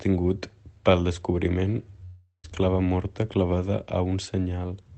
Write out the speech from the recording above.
detingut pel descobriment esclava morta clavada a un senyal.